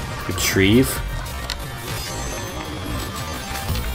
retrieve.